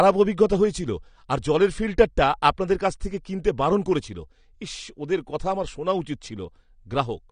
খারাপ অভিজ্ঞতা হয়েছিল আর জলের ফিল্টারটা আপনাদের কাছ থেকে কিনতে বারণ করেছিল। ইস্, ওদের কথা আমার শোনা উচিত ছিল। গ্রাহক